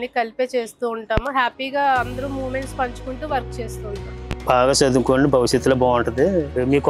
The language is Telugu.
కలిపే చేస్తూ ఉంటాము హ్యాపీగా అందరూ మూమెంట్స్ పంచుకుంటూ వర్క్ చేస్తూ ఉంటాం బాగా చదువుకోండి భవిష్యత్తులో బాగుంటుంది మీ